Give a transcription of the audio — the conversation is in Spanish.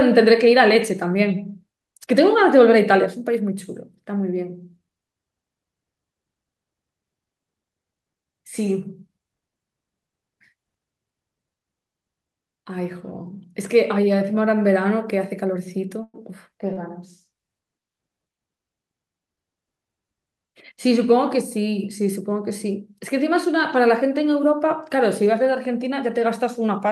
que tendré que ir a Leche también. Es que tengo ganas de volver a Italia, es un país muy chulo, está muy bien. Sí, ay, jo. Es que, ay, encima ahora en verano que hace calorcito, uf, qué ganas. Sí, supongo que sí, sí, supongo que sí. Es que encima es una, para la gente en Europa, claro, si vas de Argentina ya te gastas una